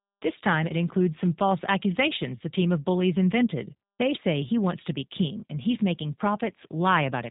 This time it includes some false accusations the team of bullies invented. They say he wants to be king and he's making prophets lie about